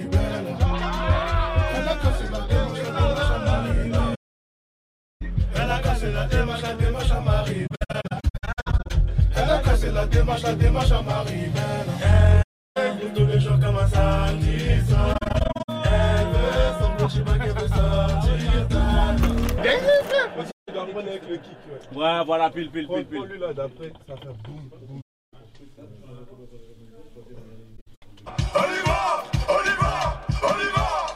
bella Elle a cassé la démarche, la démarche à Elle a cassé la démarche, la démarche à marie bella Elle a cassé la démarche, la démarche à marie Elle comme un Elle veut son Elle on tu dois reprendre avec le kick. Ouais, voilà, pile, pile, pile. pile. lui ça On y on va, on y va, on